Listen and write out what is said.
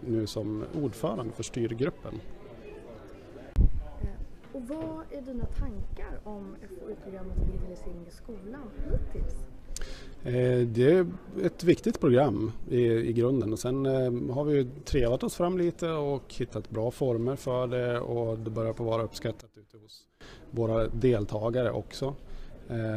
nu som ordförande för styrgruppen. Eh, och vad är dina tankar om FoU-programmet Digitalisering i skolan hittills? Eh, det är ett viktigt program i, i grunden och sen eh, har vi trevat oss fram lite och hittat bra former för det och det börjar på vara uppskattat ute hos våra deltagare också. Eh,